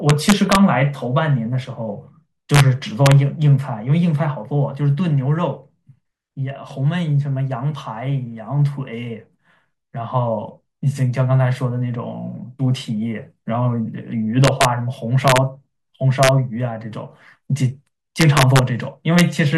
我其实刚来头半年的时候，就是只做硬硬菜，因为硬菜好做，就是炖牛肉，也红焖什么羊排、羊腿，然后你像像刚才说的那种猪蹄，然后鱼的话，什么红烧红烧鱼啊这种，经经常做这种，因为其实